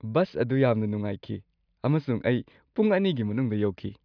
Bus ꯑꯗꯨ ꯌꯥꯝꯅ ꯅꯨꯡꯉꯥꯏꯈꯤ ꯑꯃꯁꯨꯡ ꯑꯩ ꯄꯨꯡ ꯲ꯒꯤ ꯃꯅꯨꯡꯗ ꯌꯧꯈꯤ꯫